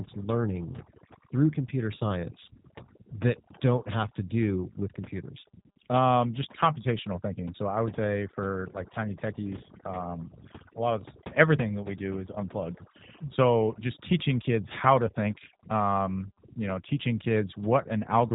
learning through computer science that don't have to do with computers? Um, just computational thinking. So I would say for like tiny techies, um, a lot of everything that we do is unplugged. So just teaching kids how to think, um, you know, teaching kids what an